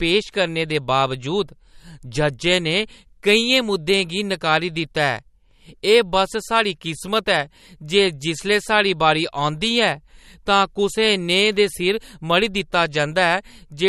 पेश करने दे बावजूद, जज्जै ने केइयें मुद्दें गी नकारी दित्ता ऐ। एह् बस साढ़ी किस्मत ऐ जे जिसलै साढ़ी बारी औंदी ऐ तां कुसै नेहे दे सिर मढ़ी दित्ता जंदा ऐ